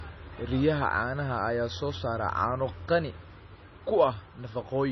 Riyaha caanaha ayaa soo saara caano qani ku ah nafaqooyinka.